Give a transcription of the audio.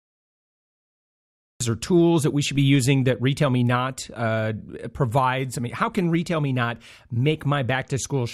or tools that we should be using that Retail Me Not uh, provides? I mean, how can Retail Me Not make my back to school